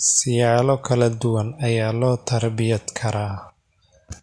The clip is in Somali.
Siyaalo kala duwan ayaa loo tarbiyad karaa.